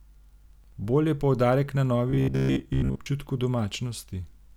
Bolj je poudarek na novi ideji in občutku domačnosti.